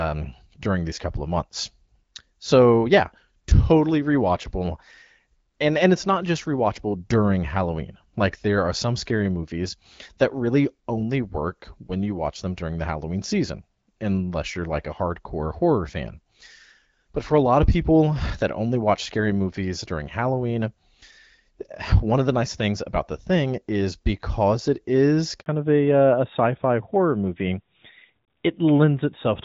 um, during these couple of months. So, yeah, totally rewatchable. And, and it's not just rewatchable during Halloween. Like, there are some scary movies that really only work when you watch them during the Halloween season unless you're like a hardcore horror fan. But for a lot of people that only watch scary movies during Halloween, one of the nice things about The Thing is because it is kind of a, uh, a sci fi horror movie, it lends itself